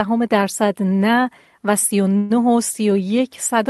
دهم درصد نه و 39 و 31 صدم